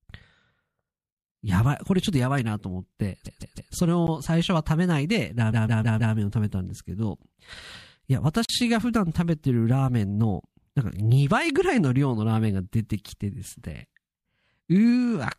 やばい、これちょっとやばいなと思って、それを最初は食べないでラーメンを食べたんですけど、いや、私が普段食べてるラーメンの、なんか2倍ぐらいの量のラーメンが出てきてですね、うーわ、